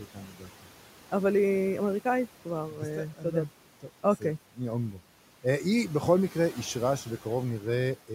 אפריקאים לדעתי. אבל היא אמריקאית כבר, אה, בסדר, אתה יודע. לא, טוב, אוקיי. ניונגו. היא בכל מקרה אישרה שבקרוב נראה...